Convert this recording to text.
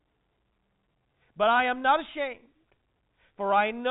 But I am not ashamed, for I know